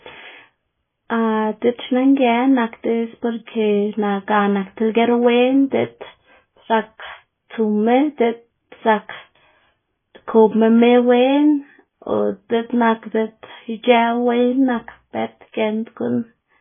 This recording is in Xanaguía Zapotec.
diꞌt xna nge nak es porke ga nak tib lger wen diꞌt zak tsuma, diꞌt zak kobma me wen o diꞌt nak diꞌt ic̲h̲ëwu wen nak, bët giend guꞌn